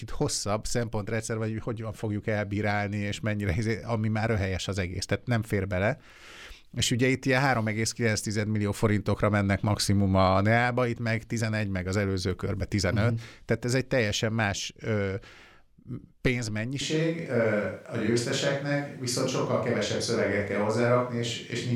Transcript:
hosszabb szempontrendszer, vagy hogy hogyan fogjuk elbírálni, és mennyire, izé, ami már röhelyes az egész, tehát nem fér bele. És ugye itt ilyen 3,9 millió forintokra mennek maximum a neába, itt meg 11, meg az előző körbe 15, uh-huh. Mhm. tehát ez egy teljesen más ö, pénzmennyiség a győzteseknek, viszont sokkal kevesebb szöveget kell hozzárakni, és, és